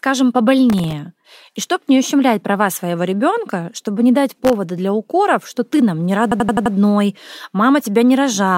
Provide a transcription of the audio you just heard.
скажем, побольнее. И чтобы не ущемлять права своего ребенка, чтобы не дать повода для укоров, что ты нам не родной, мама тебя не рожала